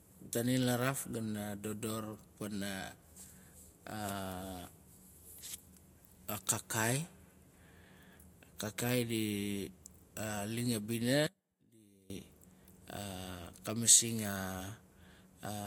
Tanin laraaf gana dodor wanaakakaai. A kakaai di aling a bina di ka masing a